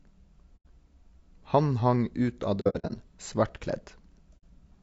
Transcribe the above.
Han hang ut av døren, svartkledt.